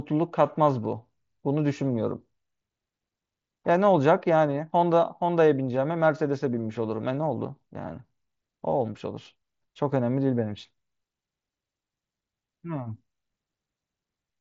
mutluluk katmaz bu. Bunu düşünmüyorum. Ya ne olacak yani? Honda Honda'ya bineceğime Mercedes'e binmiş olurum. E ne oldu? Yani o olmuş olur. Çok önemli değil benim için. Hmm.